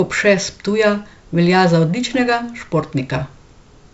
Kopše s Ptuja velja za odličnega športnika.